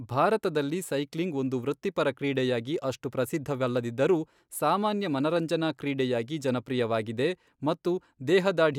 ಭಾರತದಲ್ಲಿ ಸೈಕ್ಲಿಂಗ್ ಒಂದು ವೃತ್ತಿಪರ ಕ್ರೀಡೆಯಾಗಿ ಅಷ್ಟು ಪ್ರಸಿದ್ಧವಲ್ಲದಿದ್ದರೂ, ಸಾಮಾನ್ಯ ಮನರಂಜನಾ ಕ್ರೀಡೆಯಾಗಿ ಜನಪ್ರಿಯವಾಗಿದೆ ಮತ್ತು ದೇಹದಾರ್ಢ್ಯವನ್ನು